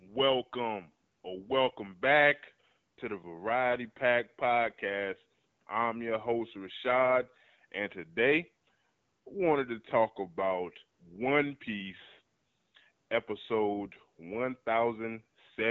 welcome or welcome back to the Variety Pack Podcast. I'm your host, Rashad, and today wanted to talk about One Piece episode 1072.